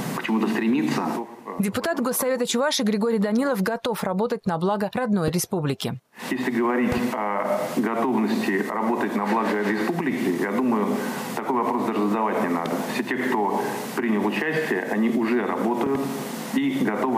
чему-то стремится. Депутат Госсовета Чуваши Григорий Данилов готов работать на благо родной республики. Если говорить о готовности работать на благо республики, я думаю, такой вопрос даже задавать не надо. Все те, кто принял участие, они уже работают и готовы